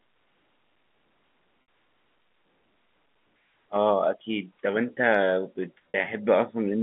آه أكيد طب أنت بتحب أصلا إن